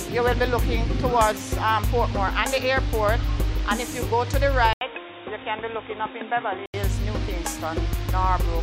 you will be looking towards um, Portmore and the airport. And if you go to the right, you can be looking up in Beverly Hills, New Kingston, Norbrook.